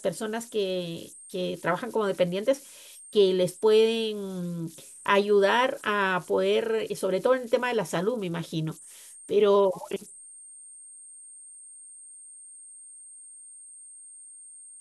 personas que, que trabajan como dependientes, que les pueden ayudar a poder, eh, sobre todo en el tema de la salud, me imagino. Pero